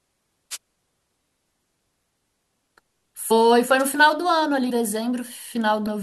Foi, foi no final do ano, ali dezembro, final do eu